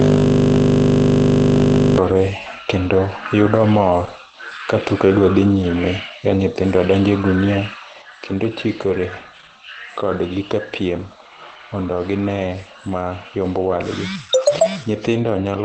chokore kendo yudo mor ka tukego dhi nyime en ni nyithindogo donjo egunia kendo chikore kodgi kapiem mondo gine ma yombo wadgi. Nyithindo nyalo